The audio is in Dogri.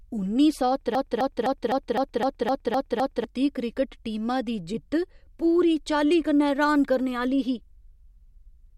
उन्नी सौ भारती क्रिकट टीमा दी जित्त पूरी चाल्ली कन्नै र्हान करने आह्‌ली ही!